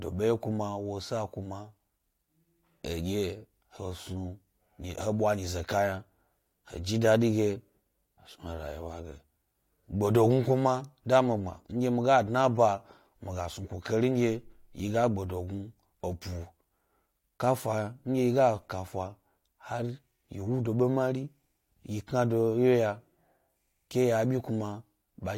Doɓe ye kuma wosa kuma a year he ɓwa nyize kayina he jidadi ge he snu rayi wage. Gbedo gnu kuma da mi gbma nɗye mi ga dna b amiga snu kukari ndye mi ga epu gbedognu kafa hari nɗye yi ga kata, hari yi wudo be mary, yhi kna do wye yak e ya bi kuma ɓa